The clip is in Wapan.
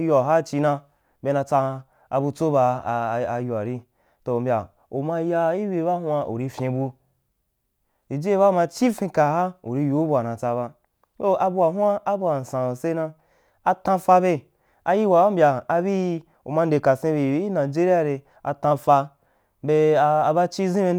yoa ha china be na tsa bu tso ba a a a yoa baa huan uri fyen bu yiye ba uma chi fin ka ha uri yiu bua unai tsa ba so abua huan abua nsan sose na ata n fa be ayil waa u mbya abii uma nde kasen bi, i nigeriya a tan fa beh a a bachi ʒinbe